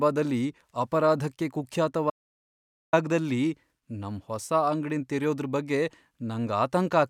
ಹೈದರಾಬಾದಲ್ಲಿ ಅಪರಾಧಕ್ಕೆ ಕುಖ್ಯಾತ್ವಾಗಿರೋ ಜಾಗ್ದಲ್ಲಿ ನಮ್ ಹೊಸ ಅಂಗ್ಡಿನ್ ತೆರ್ಯೋದ್ರ್ ಬಗ್ಗೆ ನಂಗ್ ಆತಂಕ